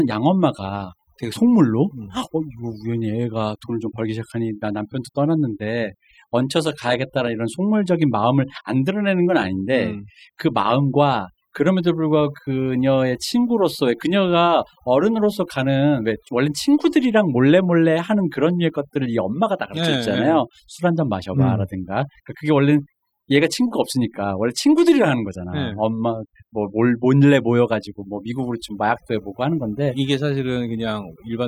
양엄마가 되게 속물로 음. 어 이거 우연히 애가 돈을 좀 벌기 시작하니 나 남편도 떠났는데 음. 얹혀서 가야겠다라 는 이런 속물적인 마음을 안 드러내는 건 아닌데 음. 그 마음과 그럼에도 불구하고 그녀의 친구로서의 그녀가 어른으로서 가는 왜 원래 친구들이랑 몰래 몰래 하는 그런 유의 것들을 이 엄마가 다 가르쳐 줬잖아요 네, 네. 술한잔 마셔봐라든가 음. 그러니까 그게 원래는 얘가 친구가 없으니까 원래 친구들이랑 하는 거잖아. 네. 엄마 뭐 몰, 래 모여가지고 뭐 미국으로 좀 마약도 해보고 하는 건데 이게 사실은 그냥